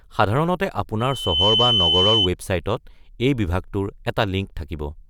সাধাৰণতে আপোনাৰ চহৰ বা নগৰৰ ৱেবছাইটত এই বিভাগটোৰ এটা লিঙ্ক থাকিব।